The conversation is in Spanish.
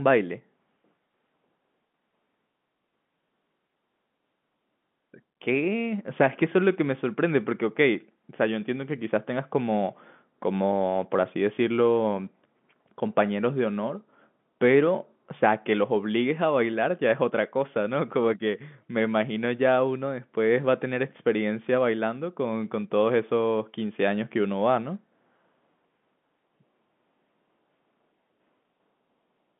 baile. ¿Qué? O sea, es que eso es lo que me sorprende, porque, ok, o sea, yo entiendo que quizás tengas como, como, por así decirlo, compañeros de honor, pero, o sea, que los obligues a bailar ya es otra cosa, ¿no? Como que me imagino ya uno después va a tener experiencia bailando con, con todos esos 15 años que uno va, ¿no?